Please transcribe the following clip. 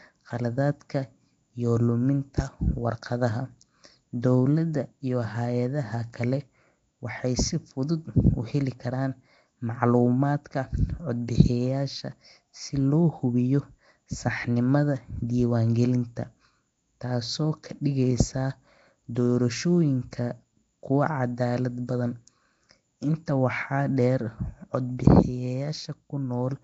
dowlada waxeey si fudud uheli karaan, taas oo kadigeysa kuwa cadaalad badan, intaas waxa deer kuwa dagan